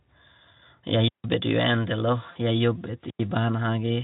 Jeg jobber jo en del òg, jeg jobbet barnehage.